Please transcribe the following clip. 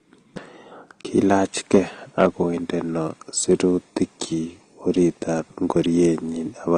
Kilachgei akoindeno sirutikchi oritab ngorienyi